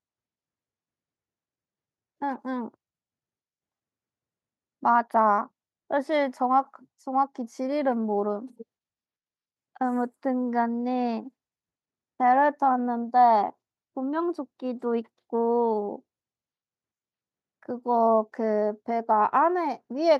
응, 응. 맞아. 사실 정확, 정확히 지리는 모름. 아무튼 간에 배를 탔는데, 분명 조끼도 있고, 그거 그 배가 안에 위에